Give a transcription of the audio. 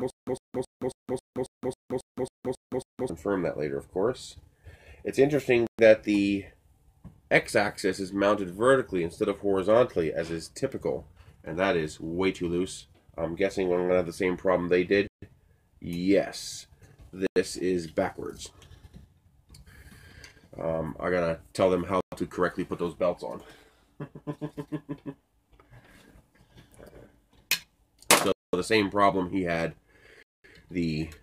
confirm that later, of course. It's interesting that the x-axis is mounted vertically instead of horizontally, as is typical and that is way too loose. I'm guessing we're going to have the same problem they did. Yes, this is backwards. Um, I gotta tell them how to correctly put those belts on. so the same problem he had, the